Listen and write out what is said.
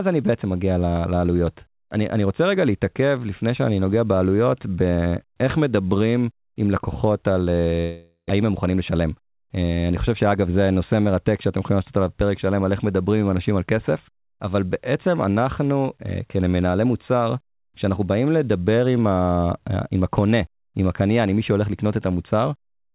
אני בעצם מגיע לעלויות. אני, אני רוצה רגע להתעכב לפני שאני נוגע בעלויות, באיך מדברים עם לקוחות על אה, האם הם מוכנים לשלם. אה, אני חושב שאגב זה נושא מרתק שאתם יכולים לעשות עליו פרק שלם על איך מדברים עם אנשים על כסף, אבל בעצם אנחנו כמנהלי מוצר כשאנחנו באים לדבר עם, ה, עם הקונה, עם הקניין, עם מי שהולך לקנות את המוצר,